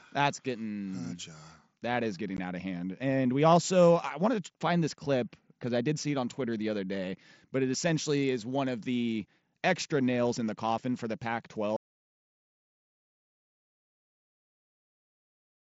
that's getting. Ah, Ja. That is getting out of hand. And we also, I wanted to find this clip because I did see it on Twitter the other day, but it essentially is one of the extra nails in the coffin for the Pac 12